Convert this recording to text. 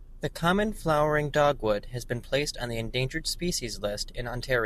The common flowering dogwood has been placed on the endangered species list in Ontario.